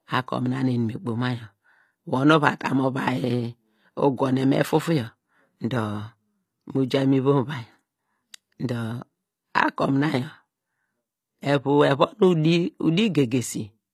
akom na mi eni me kpoma yor wor nu uvia ta mu uvia ugwonem efufuyor dor mu ja mu ivom uvia dor akom na yor evu evon udi, udi, gegesi